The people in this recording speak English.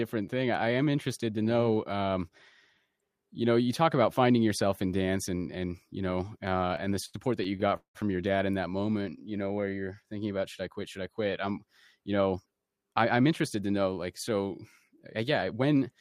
different thing, I am interested to mm-hmm. know. Um, you know, you talk about finding yourself in dance, and and you know, uh, and the support that you got from your dad in that moment. You know, where you're thinking about should I quit? Should I quit? I'm, um, you know, I, am interested to know, like, so uh, yeah, when